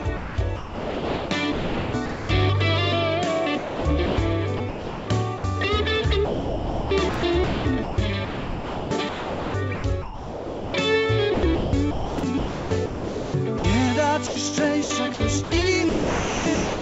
da znaczy ci szczęścia ktoś inny